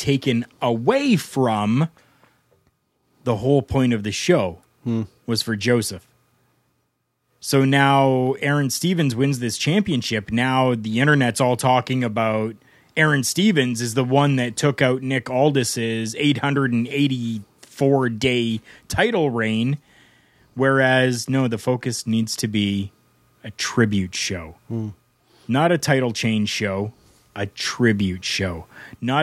taken away from the whole point of the show hmm. was for Joseph. So now Aron Stevens wins this championship. Now the internet's all talking about Aron Stevens is the one that took out Nick Aldis's 884 day title reign. Whereas, no, the focus needs to be a tribute show, hmm. not a title change show, a tribute show, not